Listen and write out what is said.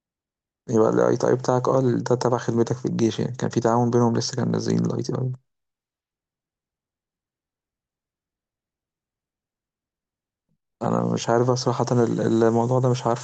يبقى الاي تي اي بتاعك اه ده تبع خدمتك في الجيش يعني كان في تعاون بينهم لسه كان نازلين الاي تي اي انا مش عارف صراحة ال- ال- الموضوع ده مش عارفه